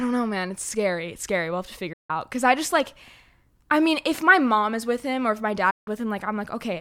don't know, man. It's scary. It's scary. We'll have to figure out. Cause I just like, I mean, if my mom is with him or if my dad with him, like I'm like, okay,